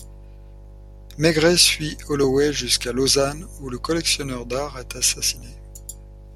Maigret suit Holoway jusqu'à Lausanne, où le collectionneur d'art est assassiné.